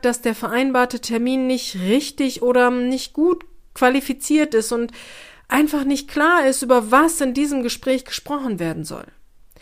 dass der vereinbarte Termin nicht richtig oder nicht gut qualifiziert ist und einfach nicht klar ist, über was in diesem Gespräch gesprochen werden soll.